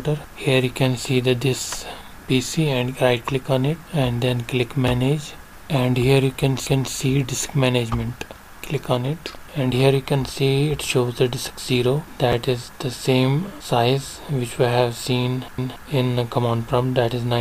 here you can see the this pc and right click on it and then click manage and here you can see disk management click on it and here you can see it shows the disk 0 that is the same size which we have seen in command prompt that is